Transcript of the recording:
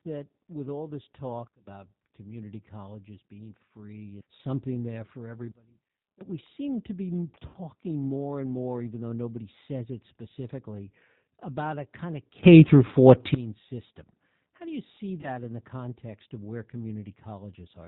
that with all this talk about community colleges being free, something there for everybody, that we seem to be talking more and more, even though nobody says it specifically, about a kind of K through 14 system. How do you see that in the context of where community colleges are